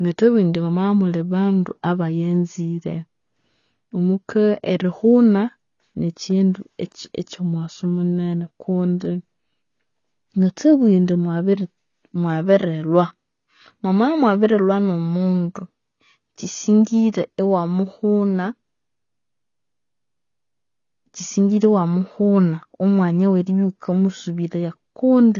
Ngathabugha indi mwamabya imuli bandu abayanzire, erihuna nikyindu ekyomughasu munene. Kundi ngathabugha indi mwabirilhwa, mwamabya imwabirilhwa nomundu, kyisingire iwamuhuna, kyisingire iwamuhuna omwanya oweribya ighukamusubiraya kundi